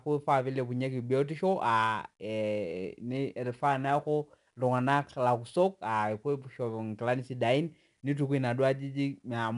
aaku lasima peilepunyeki biotisho ifaa neaku ltunganak lakusok nituki naduo ajijik